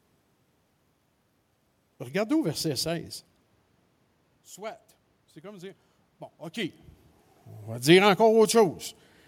Regardez au verset 16. Soit, c'est comme dire, bon, OK, on va dire encore autre chose.